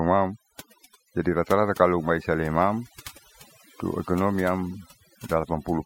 jadi kalo rata rata maisalemam luhutunomi dalapan puluh